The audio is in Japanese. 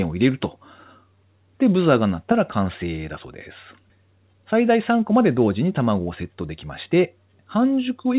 を入れると。で、ブザーが鳴ったら完成だそうです。最大3個まで同時に卵をセットできまして、半熟1